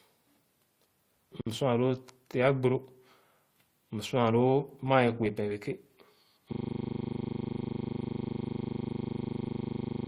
msua lõõ tẽh agbòró, msua lõõ, mãã bẽẽ kue pɛɛn beke,